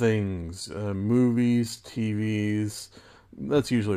things uh, movies, TVs. That's usually